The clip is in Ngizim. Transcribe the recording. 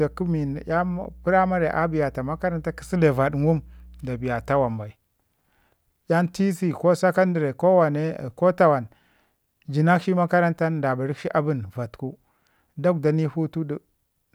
mi kə yan primary a biyata makaranta kə sule vaɗ ngum dabiyata wan bai yan te ko secondary ko wanne da biyata wan bai, jinakshi makarantan da barikshi abən i vatku dakwda ni putu